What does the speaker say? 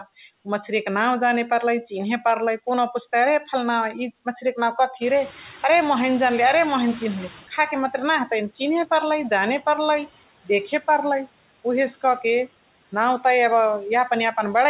माछरिया क नाउ जाने पर्लइ चिन्हे पर्लइ कुनुहु पुछ्तै अरे फल्ल्नावा एय माछरिया का नाउ कथी रे अरे मुइ हैने जन्ले अरे मुइ हैने चिन्ले । खाके मतरे नाहिहतइ चिन्हे पर्लइ, जाने पर्लइ, देखे पर्लइ उहेस क के नाउ त यबा यापन यापन बणै